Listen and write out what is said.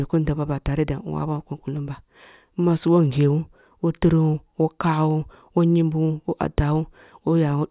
kun doboh ba tareh da nwaun balk un kullung ba kuma sum who ngewun who tiriwun, who kaguwun, who nyimboh who adawan wil yawun